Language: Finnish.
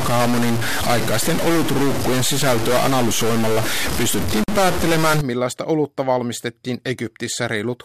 Tutakahamonin aikaisten olutruukkujen sisältöä analysoimalla pystyttiin päättelemään, millaista olutta valmistettiin Egyptissä reilut